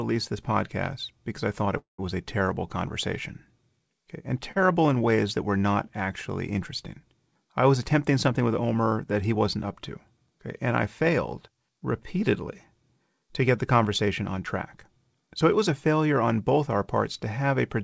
release this podcast because I thought it was a terrible conversation. Okay, and terrible in ways that were not actually interesting. I was attempting something with Omer that he wasn't up to, okay, and I failed repeatedly to get the conversation on track. So it was a failure on both our parts to have a